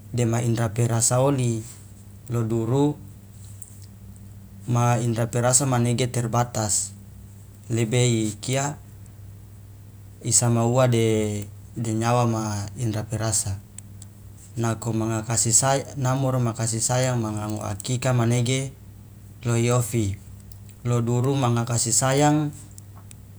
dema indra perasa oli lo duru ma indra perasa manege terbatas lebe ikia isama uwa de nyawa ma indra perasa nako manga kasisa namoro ma kasi sayang manga ngoakika manege lo iofi lo duru manga kasi sayang